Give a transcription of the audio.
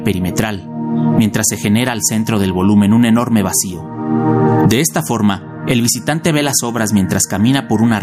perimetral, mientras se genera al centro del volumen un enorme vacío. De esta forma, el visitante ve las obras mientras camina por una